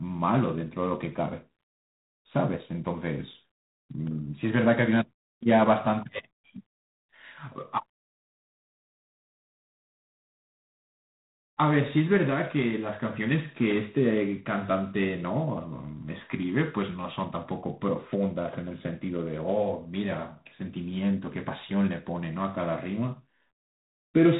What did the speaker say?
malo dentro de lo que cabe, ¿sabes? Entonces, mm, sí es verdad que tiene una... Ya bastante. A ver, sí es verdad que las canciones que este cantante no escribe, pues no son tampoco profundas en el sentido de, oh, mira, qué sentimiento, qué pasión le pone, ¿no? A cada rima. Pero sí